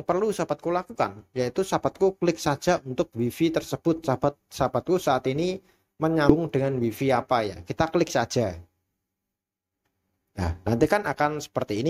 perlu sahabatku lakukan, yaitu sahabatku klik saja untuk wifi tersebut. Sahabat sahabatku saat ini menyambung dengan wifi apa ya. Kita klik saja. Nah, nanti kan akan seperti